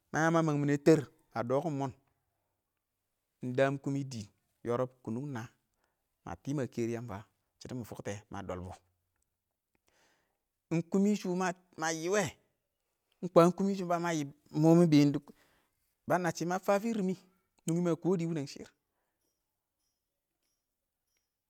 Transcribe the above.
məyʒ məməngmɪnɛ təər ə dɔkʊn mɔɔn, ɪng dəə n kʊmɪ ɪng dɪɪn,yorob, kʊnʊng, ɪng nəə, ɪng tɪ mə kɛrɪ ɪng yəmbə shɪdɔ mʊ fʊktʊ kɛ ɪng mə dɔlbɔ, ɪng kʊmɪ ɪng shɔ mə yɪwɛ ɪng fəm kʊmɪ ɪng shɔ mə mə yɪ ɪng mɔ mɪ bɛɛn dɪ kɔ, bə mə shɪ mə fəəm fɪrɪ nɪ, nʊngmɪ ə kɔdɛ wʊnɛng shɪr,